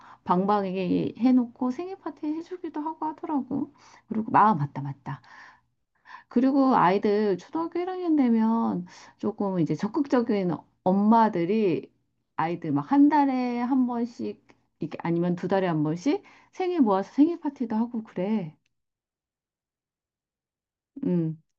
방방이게 해놓고 생일 파티 해주기도 하고 하더라고. 그리고 마음 맞다 맞다. 그리고 아이들 초등학교 1학년 되면 조금 이제 적극적인 엄마들이 아이들 막 한 달에 한 번씩 이렇게 아니면 두 달에 한 번씩 생일 모아서 생일 파티도 하고 그래. 음.